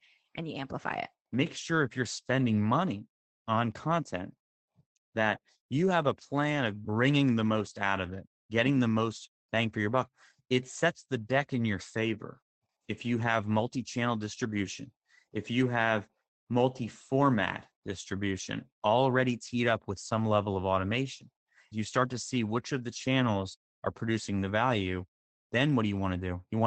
and you amplify it. Make sure if you're spending money on content that you have a plan of bringing the most out of it, getting the most bang for your buck. It sets the deck in your favor if you have multi channel distribution, if you have multi format distribution already teed up with some level of automation, you start to see which of the channels are producing the value. Then what do you want to do? You want